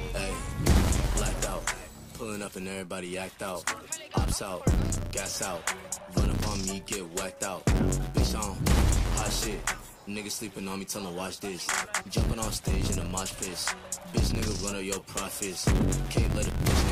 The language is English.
Hey, blacked out, pulling up and everybody act out. Ops out, gas out, run up on me, get whacked out. Bitch on, hot shit. Nigga sleeping on me, tell him watch this. Jumping on stage in a mosh pit. Bitch nigga run up your profits. Can't let a bitch